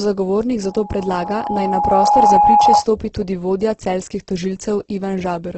zagovornik zato predlaga, naj na prostor za priče stopi tudi vodja celjskih tožilcev Ivan Žaberl.